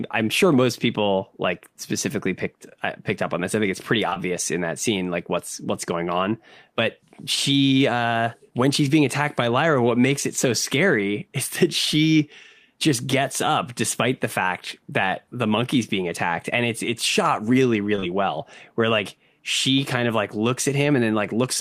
I'm sure most people like specifically picked uh, picked up on this. I think it's pretty obvious in that scene like what's what's going on, but she uh, when she's being attacked by Lyra, what makes it so scary is that she just gets up despite the fact that the monkey's being attacked and it's it's shot really really well where like she kind of like looks at him and then like looks